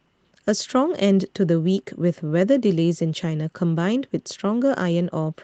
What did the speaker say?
a strong end to the week with weather delays in China combined with stronger iron ore